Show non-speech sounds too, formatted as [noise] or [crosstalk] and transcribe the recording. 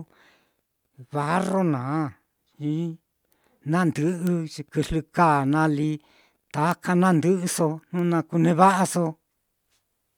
barro naá [hesitation] nandɨ'ɨ ye kɨjlɨ kaa naá li taka na ndɨ'ɨso jnu na kuneva'aso.